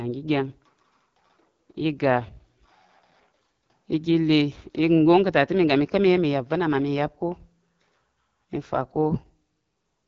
nɗeɗyang. Iga iga le, mi wong ka̱ tana te mi ya mi ka̱m iyiya̱m va̱ na mmami yam ko mi fa ko,